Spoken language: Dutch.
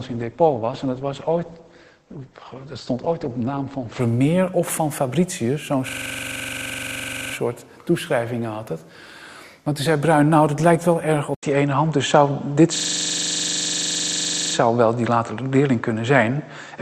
in depot was. En dat, was ooit, dat stond ooit op naam van Vermeer of van Fabricius. Zo'n soort toeschrijvingen had het. Maar toen zei Bruin, nou dat lijkt wel erg op die ene hand, dus zou, dit zou wel die latere leerling kunnen zijn. En misschien is het dan wel Titus die dit schilderij heeft gemaakt.